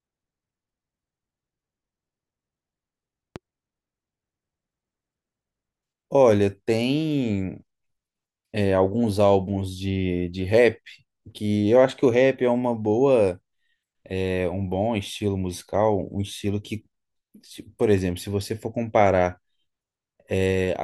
Olha, tem é, alguns álbuns de, de rap que eu acho que o rap é uma boa, é, um bom estilo musical, um estilo que, se- por exemplo, se você for comparar é, a